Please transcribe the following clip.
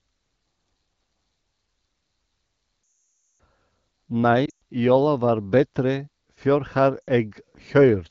Nei, jola var betre før har eg høyrt.